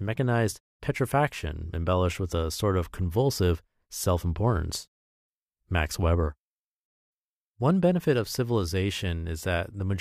mechanized petrifaction embellished with a sort of convulsive self importance. Max Weber. One benefit of civilization is that the